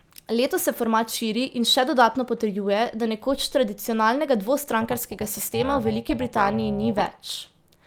Letos se format širi in še dodatno potrjuje, da nekoč tradicionalnega dvostrankarskega sistema v Veliki Britaniji ni več.